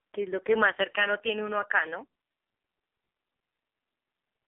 que es lo que más cercano tiene uno acá, ¿no?